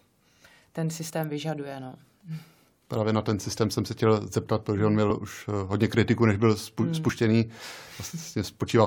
ten systém vyžaduje. No právě na ten systém jsem se chtěl zeptat, protože on měl už eh, hodně kritiku, než byl spu- hmm. spuštěný. Vlastně spočívá